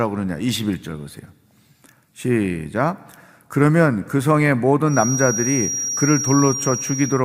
하라고 그러냐? 21절 보세요. 시작. 그러면 그 성의 모든 남자들이 그를 돌로 쳐 죽이도록